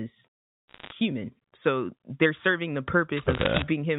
as human. So they're serving the purpose okay. of keeping him